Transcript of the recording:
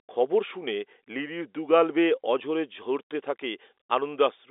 খবর শুনে লিলির দুগাল বেয়ে অঝোরে ঝরতে থাকে আনন্দাশ্রু